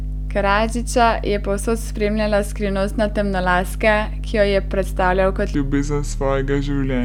Karadžića je povsod spremljala skrivnostna temnolaska, ki jo je predstavljal kot ljubezen svojega